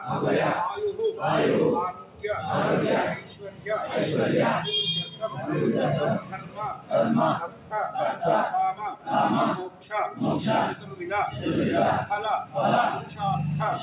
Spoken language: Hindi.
अभय आयु आयु आरोग्य आरोग्य ऐश्वर्य ऐश्वर्य धर्म धर्म अर्थ अर्थ काम काम मोक्ष मोक्ष चतुर्विध फल फल पुरुषार्थ